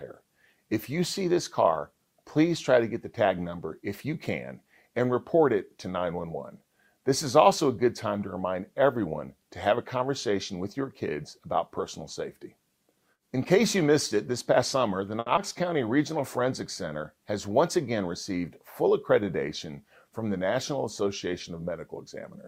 hair. If you see this car, please try to get the tag number if you can and report it to 911. This is also a good time to remind everyone to have a conversation with your kids about personal safety. In case you missed it this past summer, the Knox County Regional Forensic Center has once again received full accreditation from the National Association of Medical Examiners.